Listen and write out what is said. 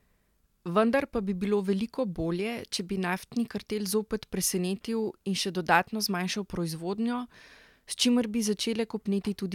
Vendar pa bi bilo veliko bolje, če bi naftni kartel zopet presenetil in še dodatno zmanjšal proizvodnjo, s čimer bi začele kopneti tudi